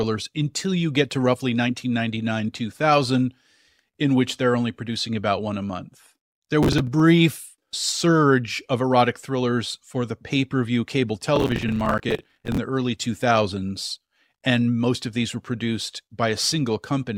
thrillers until you get to roughly 1999 2000, in which they're only producing about one a month. There was a brief surge of erotic thrillers for the pay per view cable television market in the early 2000s. And most of these were produced by a single company,